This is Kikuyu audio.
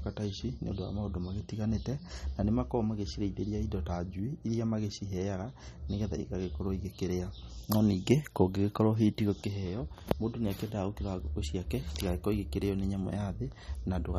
nyoka ta ici nĩ ũndũ nwa ,maũndũ matiganĩte na nĩ makoragwo magĩcirĩithĩria indo ta njui, iria magĩciheaga nĩ getha igagĩkorwo igĩkĩria. No ningĩ kũngĩgĩkorwo hihi ti gũkĩheo mũndũ nĩ akĩendaga gũkĩrora ngũkũ ciake itigagĩkorwo igĩkĩrĩo nĩ nyamũ ya thĩ, na